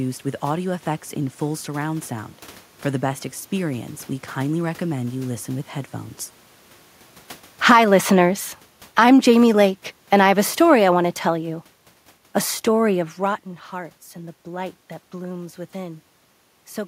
with audio effects in full surround sound. For the best experience, we kindly recommend you listen with headphones. Hi, listeners. I'm Jamie Lake, and I have a story I want to tell you a story of rotten hearts and the blight that blooms within. So